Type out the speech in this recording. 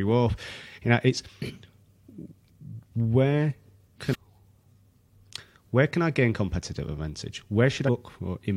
Wharf. You know, it's where can where can I gain competitive advantage? Where should look for in